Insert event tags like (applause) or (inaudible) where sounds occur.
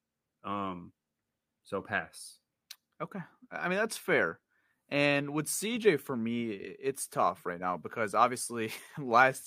Um, so pass. Okay, I mean that's fair. And with CJ, for me, it's tough right now because obviously (laughs) last